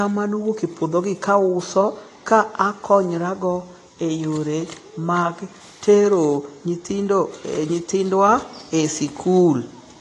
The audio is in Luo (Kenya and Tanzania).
mane owuok e puodho ni ka auso ka akonyorago e yore mag tero nyithindo nyithindwa e sikul.